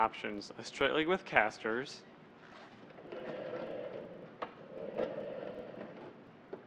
options, a straight leg with casters,